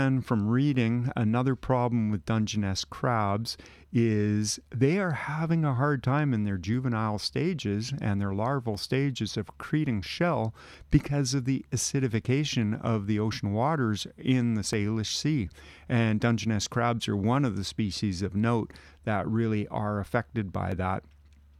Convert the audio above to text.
from reading another problem with Dungeness crabs is they are having a hard time in their juvenile stages and their larval stages of creating shell because of the acidification of the ocean waters in the Salish Sea. And Dungeness crabs are one of the species of note that really are affected by that.